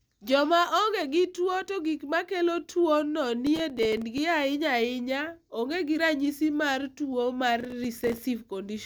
Joma onge gi tuo to gik makelo tuono nitie edendgi ahunya ahinya onge gi ranyisi mar tuwo no mar recessive condition.